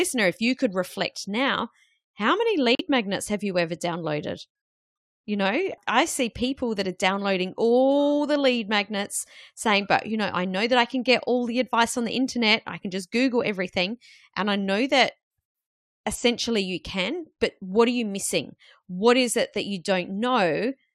listener if you could reflect now how many lead magnets have you ever downloaded? You know, I see people that are downloading all the lead magnets saying, but you know, I know that I can get all the advice on the internet. I can just Google everything. And I know that essentially you can, but what are you missing? What is it that you don't know?